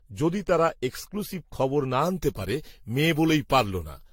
যদি তারা এক্সক্লূসিভ খবর না আনতে পারে, মেয়ে বলেই পারল না